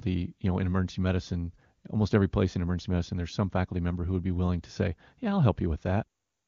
faculty, you know, in emergency medicine, almost every place in emergency medicine, there's some faculty member who would be willing to say, Yeah, I'll help you with that.